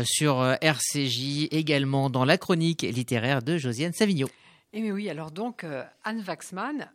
sur RCJ, également dans la chronique littéraire de Josiane Savigno. Et eh oui, alors donc Anne Waxman,